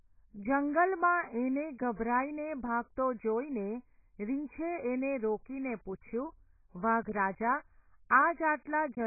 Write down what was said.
જંગલમાં એને ગભરાઈને ભાગતો જોઈને રીંછે એને રોકીને પૂછ્યું, વાઘ રાજા, આજ આટલા